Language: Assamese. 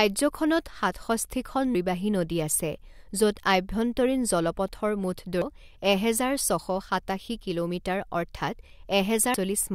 ৰাজ্যখনত সাতষষ্ঠিখন নৌপৰিবাহী নদী আছে য'ত আভ্যন্তৰীণ জলপথৰ মুঠ এহেজাৰ ছ শ সাতাশী কিলোমিটাৰ অৰ্থাৎ এহেজাৰ আঠচল্লিছ